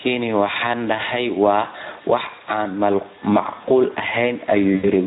Laakiin waxaan dhahay waa wax aan macquul aheyn” ayuu yiri